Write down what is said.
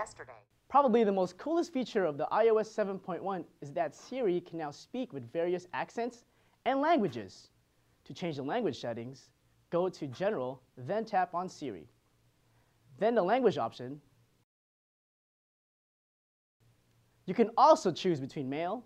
yesterday. Probably the most coolest feature of the iOS 7.1 is that Siri can now speak with various accents and languages. To change the language settings, go to General, then tap on Siri. Then the language option. You can also choose between male